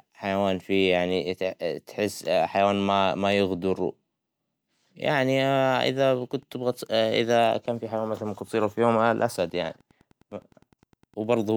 حيوان فى يعنى تحس حيوان ما يغدر يعنى إذا كت بط - إذا كان فى حيوان مثلاً ممكن اصيره فى يوم الأسد يعنى